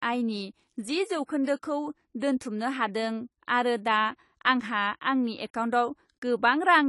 आयनि जि जौखोन्दोखौ दोनथुमनो हादों आरो दा आंहा आंनि एकाउन्टाव गोबां रां